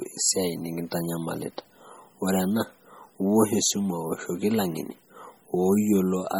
esiai nikintanyamalita ore ena iwosh awoshoki ilang'eni